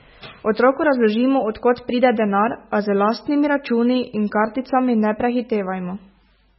Otroku razložimo, od kod pride denar, a z lastnimi računi in karticami ne prehitevajmo.